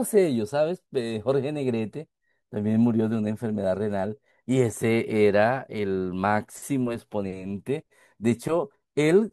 ellos, ¿sabes? Eh, Jorge Negrete también murió de una enfermedad renal y ese era el máximo exponente. De hecho, él,